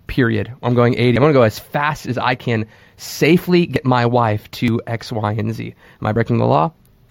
period. I'm going 80. I'm going to go as fast as I can safely get my wife to X, Y, and Z. Am I breaking the law?